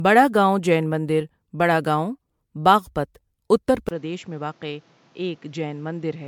بڑا گاؤں جین مندر بڑا گاؤں، باغپت، اتر پردیش میں واقع ایک جین مندر